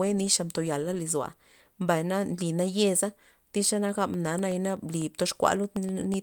nixa mtoyala lozoa', mbay nly nazesa tyz xa na gabna na nayana bli toxkua lud nit